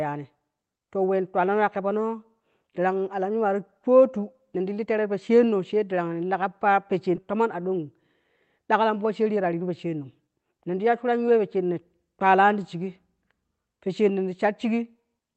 yaani to wen twalo ne ya kebenoo darang alamis maa ti foattu nen di li teere tipo lega pa poshen tomon adom daklan posheeri ta riru poshennom nen ti yashum ye posheenno ti shar shigi